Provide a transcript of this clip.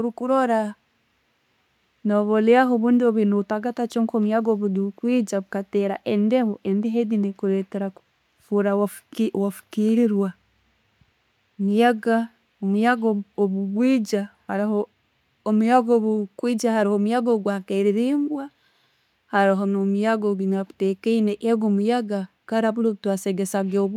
toligirola. No'ba olyaho no'tagatta baitu omuyaga bwegukwijja, gukatera embeho, embeho egyo ne kuletera wahura wafukirirwa. Omuyaga bwigukwijja, haroho omuyaga okwa kererembwa, haroho no'muyaga ogunyetekaine, ogwo muyaga kara buli twasegesa ka